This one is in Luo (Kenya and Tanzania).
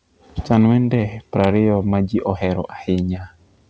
chan wende 20 ma ji ohero ahinya